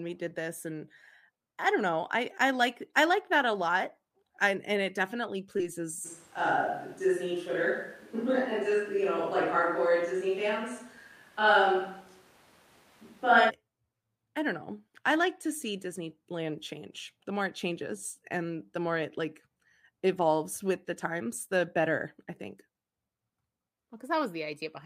we did this and i don't know i i like i like that a lot and and it definitely pleases uh disney twitter and just you know like hardcore disney fans um but i don't know i like to see disneyland change the more it changes and the more it like evolves with the times the better i think well, because that was the idea behind